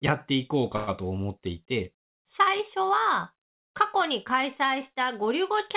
やっていこうかと思っていて。最初は過去に開催したゴリゴキ